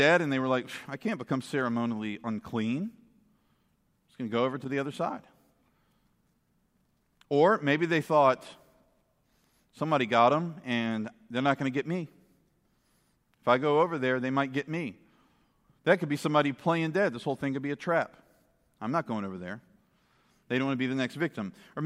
dead and they were like, I can't become ceremonially unclean. I'm just going to go over to the other side. Or maybe they thought, somebody got him and they're not going to get me. If I go over there, they might get me. That could be somebody playing dead. This whole thing could be a trap. I'm not going over there. They don't want to be the next victim. Or